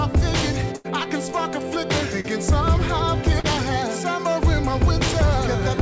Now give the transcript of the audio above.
I'm thinking I can spark a flicker. Thinking somehow can I have summer in my